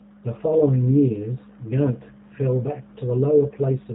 The following years, Ghent fell back to the lower places